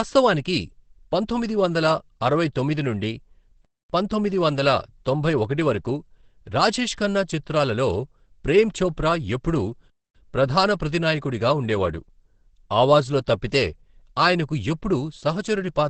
వాస్తవానికి, పంతొమ్మిది వందల అరవై తొమ్మిది నుండి పంతొమ్మిది వందల తొంభై ఒకటి వరకు రాజేష్ ఖన్నా చిత్రాలలో ప్రేమ్ చోప్రా ఎప్పుడూ ప్రధాన ప్రతినాయకుడిగా ఉండేవాడు, ఆవాజ్లో తప్పితే ఆయనకు ఎప్పుడూ సహచరుడి